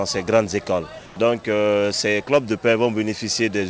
ces grandes écoles. Donc euh, ces clubs de paix vont bénéficier des